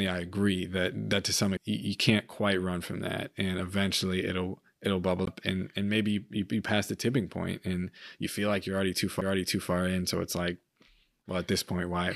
I agree that that to some you, you can't quite run from that, and eventually it'll it'll bubble up and and maybe you, pass the tipping point and you feel like you're already too far in so it's like well at this point why